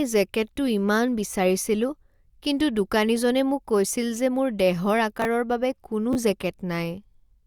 এই জেকেটটো ইমান বিচাৰিছিলো কিন্তু দোকানীজনে মোক কৈছিল যে মোৰ দেহৰ আকাৰৰ বাবে কোনো জেকেট নাই।